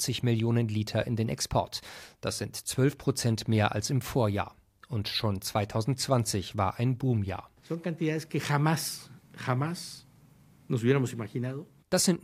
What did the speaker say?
Millionen Liter in den Export. Das sind 12 Prozent mehr als im Vorjahr. Und schon 2020 war ein Boomjahr. Son cantidades que jamás, jamás nos hubiéramos imaginado. Das sind